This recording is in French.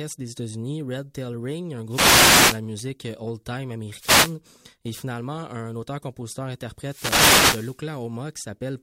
est des États-Unis, Red Tail Ring, un groupe qui est plutôt dans la musique old time américaine, et finalement un auteur-compositeur-interprète originaire de l'Oklahoma qui s'appelle